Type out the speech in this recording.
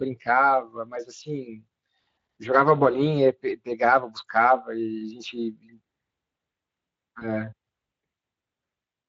brincava, mas assim, jogava bolinha, pe- pegava, buscava, e a gente é,